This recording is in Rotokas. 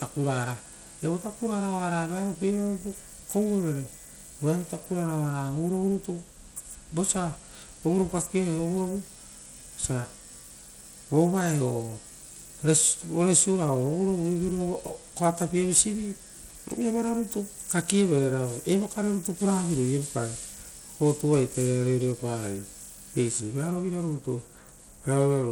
takurara, evo takuraro oara vearopie vira nutu koue evere, uva evo takuraro ora ovirovurutu vosia, vosia ovirovu kaki evere, ovirovu vosia. Vovavae oo, voresiura oo ovirovu, koatapie visivi, touvira evara nutu kaki evere, evo kare nutu puraviro evo kare, kokotu aitereare reoreoparai. eisi veoaro vira nutu, vearovira